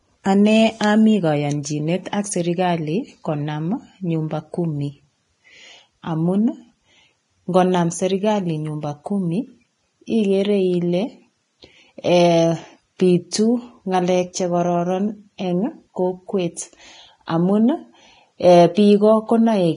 Ane ami kayonjinet ak serikali konam nyumba kumi amun ngonam serikali nyumba kumi ikere ile pitu ng'alek chekororon eng' kokwet amun biiko konoegei